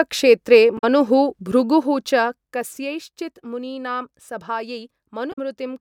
क्षेत्रे मनुः भृगुः च कस्यैश्चित् मुनीनां सभायै मनुस्मृतिं